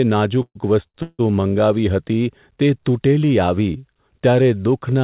નાજુક વસ્તુ મંગાવી હતી તે તૂટેલી આવી ત્યારે દુખના